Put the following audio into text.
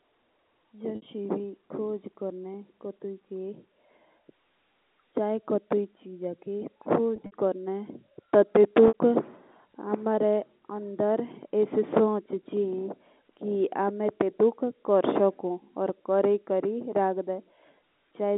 जोश आमे कोतुई की भी खोज की जाए तो मुझे खुशी हो और आगे कोई भी हो। जस की हम क्र सकु या टेटके नंगे मुज आचे